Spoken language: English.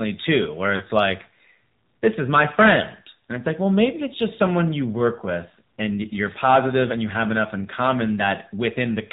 too, where it's like, this is my friend. And it's like, well, maybe it's just someone you work with and you're positive and you have enough in common that within the